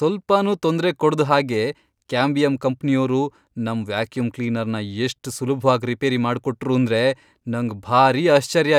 ಸ್ವಲ್ಪನೂ ತೊಂದ್ರೆ ಕೊಡ್ದ್ ಹಾಗೆ ಕ್ಯಾಂಬಿಯಮ್ ಕಂಪ್ನಿಯೋರು ನಮ್ ವ್ಯಾಕ್ಯೂಮ್ ಕ್ಲೀನರ್ನ ಎಷ್ಟ್ ಸುಲಭ್ವಾಗ್ ರಿಪೇರಿ ಮಾಡ್ಕೊಟ್ರೂಂದ್ರೆ ನಂಗ್ ಭಾರಿ ಆಶ್ಚರ್ಯ